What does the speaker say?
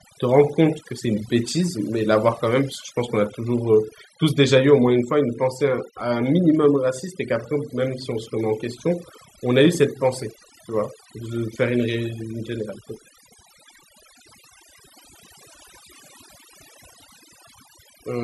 te rendre compte que c'est une bêtise, mais l'avoir quand même, parce que je pense qu'on a toujours, euh, tous déjà eu au moins une fois une pensée à un minimum raciste et qu'après, même si on se remet en question, on a eu cette pensée, tu vois, de faire une, ré- une générale. Euh,